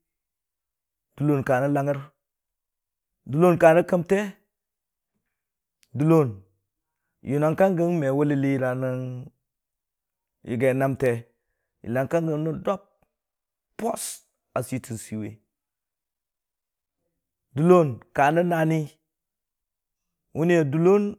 dəllon ka rə langrə, dəllon ka rə kəmte, dəllon yʊnnən ka gən me wʊlləli nyəra rə yagii naamte yʊnan rə dob, pʊs a swi tən swiwe, dəllon karə naani